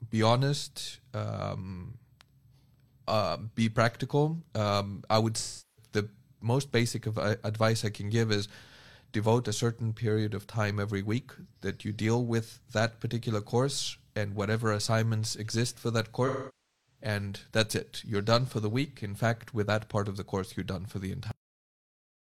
Be honest. Um, uh, be practical. Um, I would the most basic of, uh, advice I can give is devote a certain period of time every week that you deal with that particular course and whatever assignments exist for that course and that's it you're done for the week in fact with that part of the course you're done for the entire